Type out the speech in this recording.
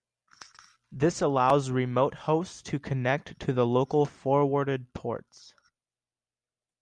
This allows remote hosts to connect to local forwarded ports.